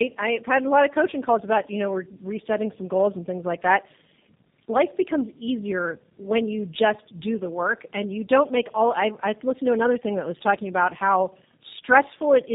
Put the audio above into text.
I've had a lot of coaching calls about, you know, we're resetting some goals and things like that. Life becomes easier when you just do the work and you don't make all I, I, listened to another thing that was talking about how stressful it